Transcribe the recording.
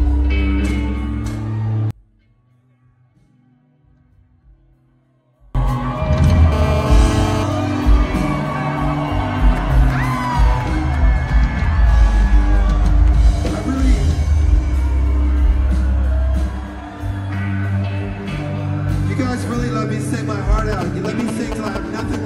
my heart out. You let me sing till I have nothing